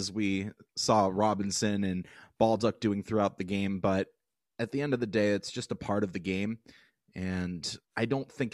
as we saw Robinson and Baldock doing throughout the game. But at the end of the day, it's just a part of the game. And I don't think